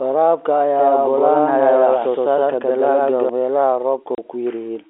Waraabka ayaa u oggolaanaya wax-soo-saarka dalagga meelaha roobabku ku yar yihiin.